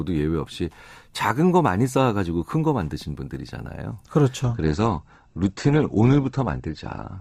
모두 예외 없이 작은 거 많이 쌓아가지고 큰 거 만드신 분들이잖아요. 그렇죠. 그래서 루틴을 오늘부터 만들자.